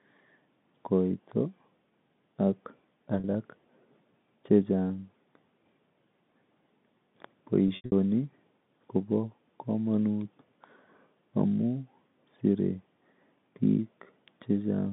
koito ak ikorwek alak chechang. Boishoni kopo komonut amu sire biik chechang